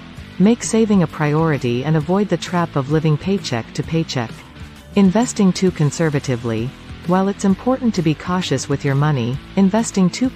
Make saving a priority and avoid the trap of living paycheck to paycheck. Investing too conservatively, while it's important to be cautious with your money, investing too